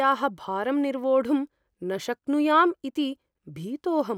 भारं निर्वोढुं न शक्नुयाम् इति भीतोऽहम्।